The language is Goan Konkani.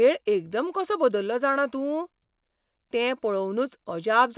खेळ एकदम कसो बदल्लो जाणा तूं? तें पळोवनूच अजाप